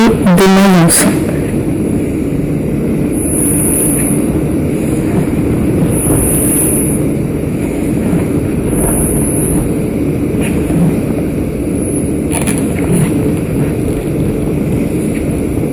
et deux mailles ensemble.